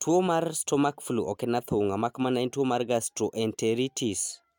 To tuwo mar stomach flu ok en athung'a mak mana tuwo mar gastroenteritis.